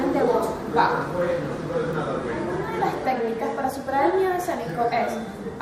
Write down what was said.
de voz bajo es